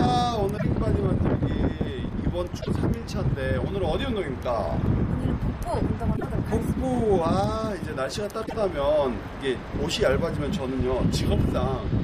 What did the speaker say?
자 오늘 힐링바디 만들기 이번 주 3일차인데 오늘 어디 운동입니까? 오늘은 복부 운동을 해보도록 하겠습니다 복부와 아, 이제 날씨가 따뜻하면 이게 옷이 얇아지면 저는요 직업상